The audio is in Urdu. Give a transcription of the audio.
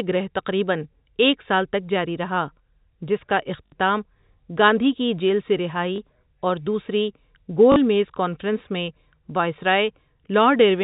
گرہ تقریباً ایک سال تک جاری رہا، جس کا اختتام گاندھی کی جیل سے رہائی اور دوسری گول میز کانفرنس میں وائسرائے لارڈ ارون